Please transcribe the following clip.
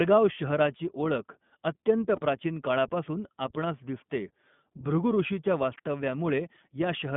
भडगाव शहराची ओळख अत्यंत प्राचीन काळापासुन आपणास दिसते, भृगू ऋषीच्या वास्तव्यामुळे ह्या